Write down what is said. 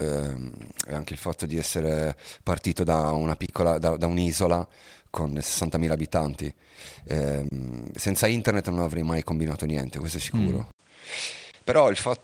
ehm, e anche il fatto di essere partito da, una piccola, da, da un'isola con 60.000 abitanti. Ehm, senza internet non avrei mai combinato niente, questo è sicuro. Mm. Però il fatto di essere